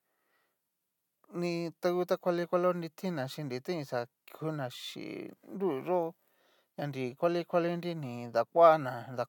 ni tangu ta kuali kuali yó'o ni tin'naxi nritá ni xa kuná xí nrú yó'o, ña nrí ta kuali kuali ni dakuana ni